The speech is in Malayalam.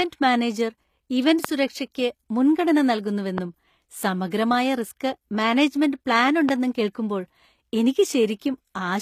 ഇവന്‍റ് മാനേജർ ഇവന്‍റ് സുരക്ഷയ്ക്ക് മുൻഗണന നൽകുന്നുവെന്നും സമഗ്രമായ റിസ്ക് മാനേജ്മെന്റ് പ്ലാൻ ഉണ്ടെന്നും കേൾക്കുമ്പോൾ എനിക്ക് ശരിക്കും